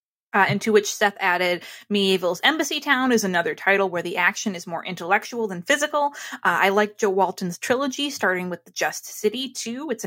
Uh, and to which Seth added, Mieville's Embassy Town is another title where the action is more intellectual than physical. Uh, I like Jo Walton's trilogy, starting with The Just City, too. It's